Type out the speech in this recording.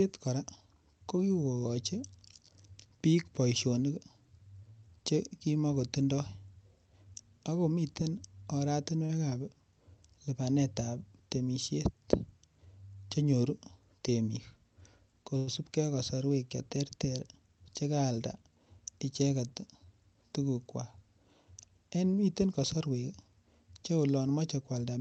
kora kogigochi biik boishonik iih che kimagotindoo ak komiten oratinweek ab libaneet ab temishet chenyoru temiik kosubkee ak kasorweek cheterter chegaalda icheget tuguk kwaak, miten kasarweek che olomoche kwalda